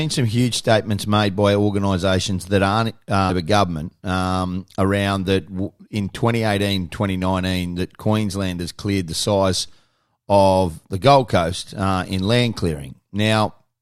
some huge statements made by organisations that aren't uh, Labor government um, around that in 2018, 2019, that Queensland has cleared the size of the Gold Coast uh, in land clearing. Now,